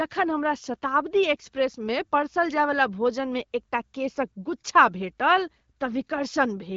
जखन हमरा शताब्दी एक्सप्रेस में परसल जायवला भोजन मे एकटा केशक गुच्छा भेटल तऽ विकर्षण भेल